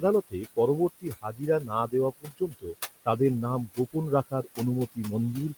আদালতে পরবর্তী হাজিরা না দেওয়া পর্যন্ত, তাদের নাম গোপন রাখার অনুমতি মঞ্জুর